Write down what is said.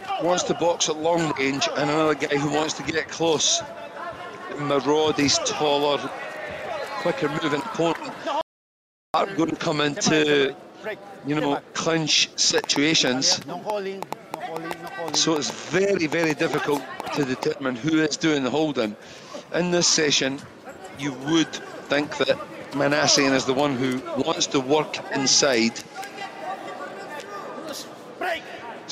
wants to box at long range and another guy who wants to get close, Maraudi's taller, quicker moving opponent, are going to come into you know, clinch situations. So it's very, very difficult to determine who is doing the holding. In this session, you would think that Manasyan is the one who wants to work inside.